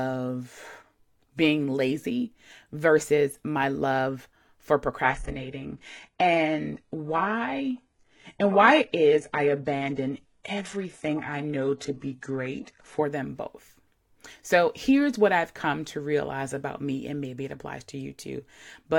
of being lazy versus my love for procrastinating and why and why it is I abandon everything I know to be great for them both. So here's what I've come to realize about me, and maybe it applies to you too.